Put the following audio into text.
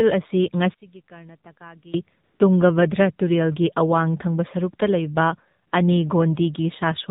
ꯑꯁꯤ ꯉꯁꯤꯒꯤ ꯀꯔꯅꯥꯇꯀꯥꯒꯤ ꯇꯨꯡꯒꯚꯗ꯭ꯔ ꯇꯨꯔꯦꯜꯒꯤ ꯑꯋꯥꯡ ꯊꯪꯕ ꯁꯔꯨꯛꯇ ꯂꯩꯕ ꯑꯅꯦꯒꯣꯟꯗꯤꯒꯤ ꯁꯥꯁꯣꯟ